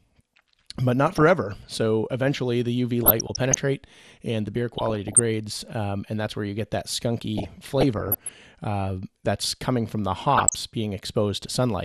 but not forever. So eventually, the UV light will penetrate, and the beer quality degrades, um, and that's where you get that skunky flavor uh, that's coming from the hops being exposed to sunlight.